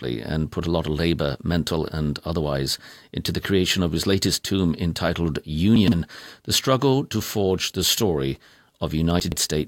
and put a lot of labour, mental and otherwise, into the creation of his latest tome entitled Union The Struggle to Forge the Story of United States